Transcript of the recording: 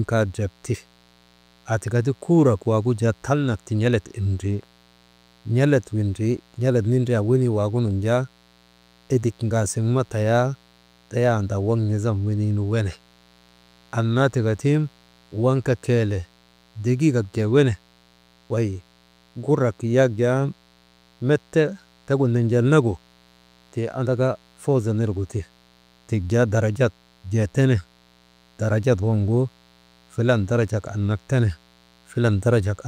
kaa drep ti, aa tika ti kuurak wagu jaa talnak ti n̰elet windrii, m n̰elet windrii n̰elez nindriyaa wenii waagunun jaa, edik ŋaasiŋ ma tayaa tayandaa waŋ nizam wenii nu wene, anna tika ti waŋ kaa kele degiigak jee wene, wey gurak yak jaa met te tegu nenjelnagu tii andaka foozo nirgu ti, tik jaa darjat jee tene, darajat waŋgu filan darajak annak tene, filan darajak